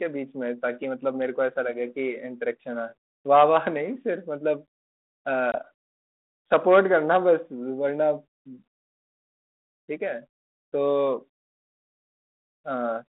है बीच में ताकि मतलब मेरे को ऐसा लगे कि इंटरेक्शन है वाह वाह नहीं सिर्फ मतलब सपोर्ट करना बस वरना ठीक है तो अ,